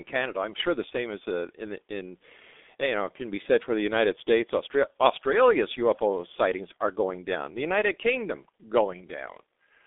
Canada, I'm sure the same as uh, in in you know can be said for the United States. Austra- Australia's UFO sightings are going down. The United Kingdom going down.